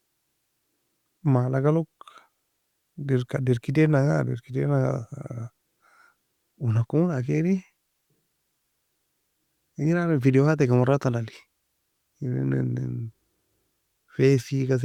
ملعقة log dirka dirk edienan dirk edienan ga uoe nakomo لكن engir adem video teka مرات nali, facebook, ghase